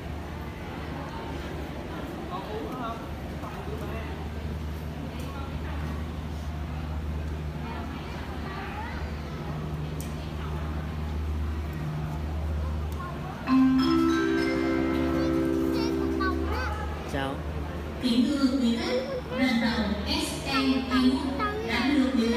Chào Kính thưa quý khách, đoàn tàu SKQ đã đưa quý